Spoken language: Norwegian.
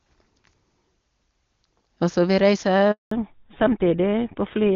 Og så vi reiser samtidig på flyet.